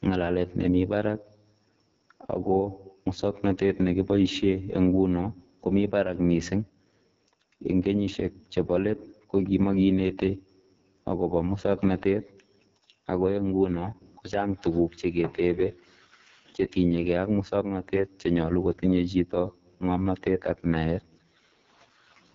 ngalalet nemii barak ako musoknotet nekiboisie nguno komi barak mising eng kenyisiek chebolet kokimakineti akobo musoknotet akoeng nguno kochang tuguk cheketebe chetinye kei ak musoknotet chenyalu kotinye chito ngomnotyetak naet.